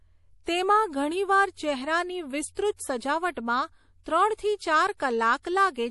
તેમાં ઘણીવાર ચહેરાની વિસ્તૃત સજાવટમાં ત્રણથી ચાર કલાક લાગે